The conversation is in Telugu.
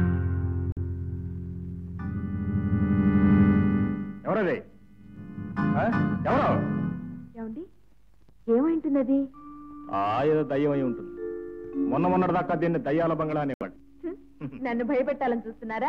ఎవరది ఎవరు ఏమండి దయ్యమై దయ్యం అయి ఉంటుంది మొన్న మొన్నటి దాకా దీన్ని దయ్యాల బంగళా అనేవాడు నన్ను భయపెట్టాలని చూస్తున్నారా